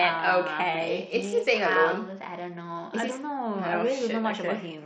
uh his house I don't know I don't know I really don't know much about him